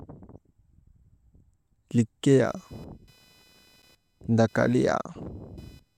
likeyaa, ndakaliyaa,